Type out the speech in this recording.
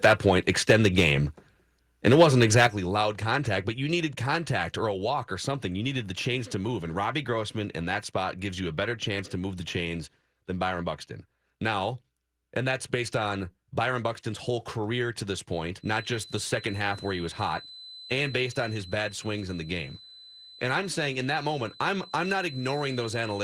that point extend the game. And it wasn't exactly loud contact, but you needed contact or a walk or something. You needed the chains to move. And Robbie Grossman in that spot gives you a better chance to move the chains than Byron Buxton. Now, and that's based on Byron Buxton's whole career to this point, not just the second half where he was hot, and based on his bad swings in the game. And I'm saying in that moment, I'm I'm not ignoring those analytics